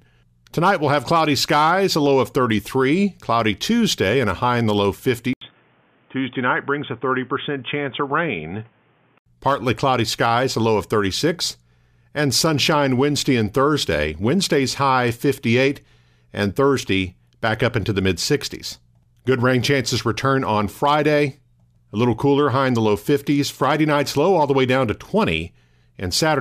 Tonight we'll have cloudy skies, a low of 33, cloudy Tuesday, and a high in the low 50s. Tuesday night brings a 30% chance of rain, partly cloudy skies, a low of 36, and sunshine Wednesday and Thursday. Wednesday's high 58, and Thursday back up into the mid 60s. Good rain chances return on Friday, a little cooler, high in the low 50s. Friday night's low all the way down to 20, and Saturday